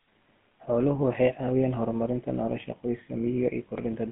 Xooluhu waxay caawiyaan horumarinta nolosha qoysaska miyiga iyo kordhinta